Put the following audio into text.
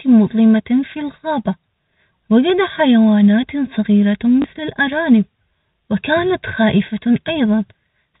مظلمةٍ في الغابة، وجد حيواناتٌ صغيرةٌ مثل الأرانب، وكانت خائفةٌ أيظًا